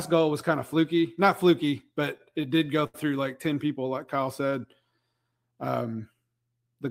goal was kind of fluky, not fluky, but it did go through like 10 people, like Kyle said. Um, the